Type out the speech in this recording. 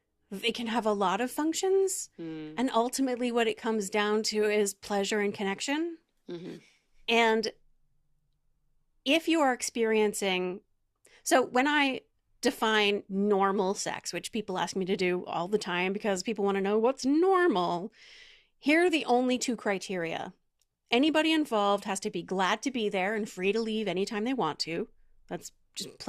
it can have a lot of functions. Mm. And ultimately, what it comes down to is pleasure and connection. Mm-hmm. And if you are experiencing, so when I define normal sex, which people ask me to do all the time because people want to know what's normal, here are the only two criteria. Anybody involved has to be glad to be there and free to leave anytime they want to. That's just